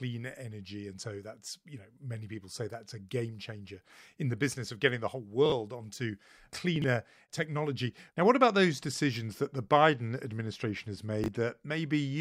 clean energy. And so that's you know many people say that's a game changer in the business of getting the whole world onto cleaner technology. Now, what about those decisions that the Biden administration has made that maybe